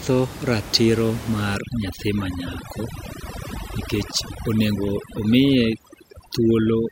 ratiro mar nyathi ma nyako, nikech onego omiye thuolo